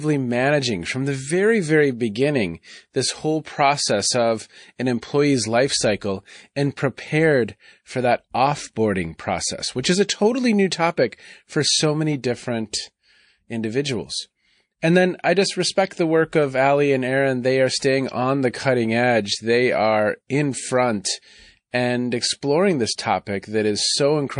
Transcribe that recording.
managing from the very, very beginning this whole process of an employee's life cycle and prepared for that offboarding process, which is a totally new topic for so many different individuals? And then I just respect the work of Ali and Erin. They are staying on the cutting edge, they are in front and exploring this topic that is so